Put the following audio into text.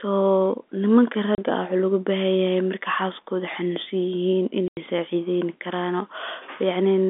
so nimanka raga waxaa logabahanyahay marka xaskoda xanunsanyihin in ay saciden karan yacnin